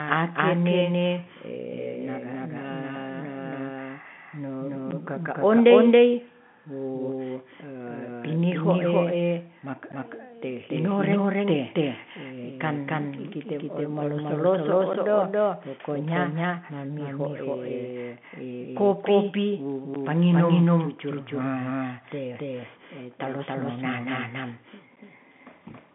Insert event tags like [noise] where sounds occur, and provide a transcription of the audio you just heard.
akene [hesitation] na kakaondei wo pinihoee te hinoreng te kan kitw maloso loso odoh pokonya mamiho [hesitation] kopi wo panginum cucur te talos mo nanam.